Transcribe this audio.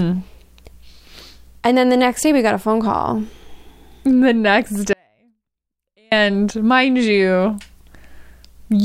Mm-hmm. And then the next day, we got a phone call. The next And mind you,